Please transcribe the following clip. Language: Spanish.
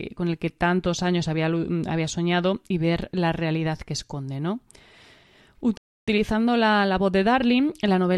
con el que tantos años había, había soñado y ver la realidad que esconde, ¿no? Utilizando la, voz de Darling, la novela